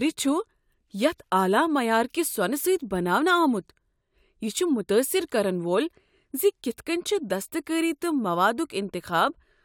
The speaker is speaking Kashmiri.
چھ یتِھہ اعلی معیار کہ سونہٕ سۭتۍ بناونہٕ آمت۔ یہ چھ متٲثر کرن وول ز کتھ کٔنۍ چھ دستکٲری تہٕ موادک انتخاب